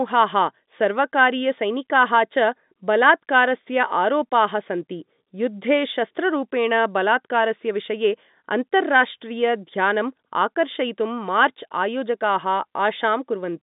सर्वकारीयसैनिकाः च बलात्कारस्य आरोपाः सन्ति, युद्धे शस्त्ररूपेण बलात्कारस्य विषये अन्तर्राष्ट्रीयं ध्यानं आकर्षयितुं मार्च आयोजकाः आशां कुर्वन्ति